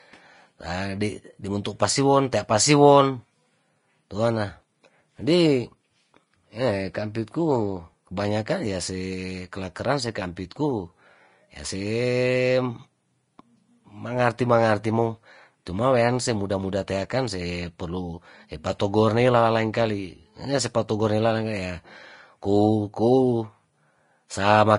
haa di' dimuntu pasiwon tea pasiwon toana di kampitku kebanyakan ya se kelakeran se kampitku ya sem mangarti mangarti mong tumawean se muda- muda teakan se perlu patogor ne lalaeng kali nyasepatogor nelalang nea kou kou